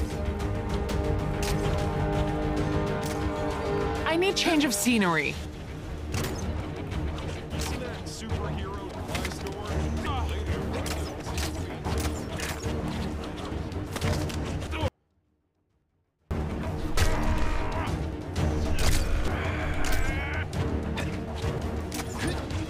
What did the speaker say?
I need change of scenery.